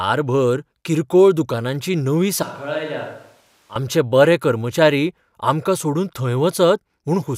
शारभर किरकोळ दुकानांची नवी सांखळ आयल्या आमचें बरे कर्मचारी आमकां सोडून थंय वचत म्हूण